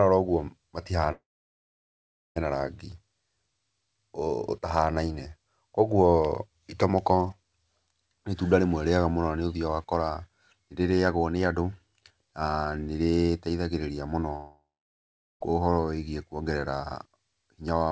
ũguo matihanaine mena rangi ũtahanaine, kũguo itomoko nĩ itunda rĩmwe rĩega mũno nĩ ũthiaga ũgakora nĩ rĩrĩagwo nĩ andũ na nĩ rĩteithagĩrĩria mũno ũhoro wĩgiĩ kuongerera hinya wa